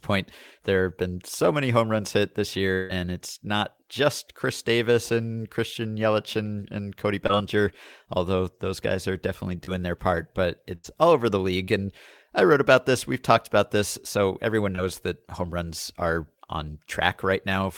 point. There have been so many home runs hit this year, and it's not just Chris Davis and Christian Yelich and, and Cody Bellinger, although those guys are definitely doing their part, but it's all over the league. And I wrote about this. We've talked about this. So everyone knows that home runs are on track right now